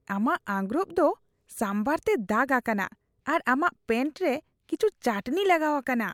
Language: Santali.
ᱟᱢᱟᱜ ᱟᱸᱜᱨᱚᱯ ᱫᱚ ᱥᱟᱢᱵᱷᱟᱨ ᱛᱮ ᱫᱟᱜ ᱟᱠᱟᱱᱼᱟ ᱟᱨ ᱟᱢᱟᱜ ᱯᱮᱱᱴ ᱨᱮ ᱠᱤᱪᱷᱩ ᱪᱟᱹᱴᱱᱤ ᱞᱟᱜᱟᱣ ᱟᱠᱟᱱᱟ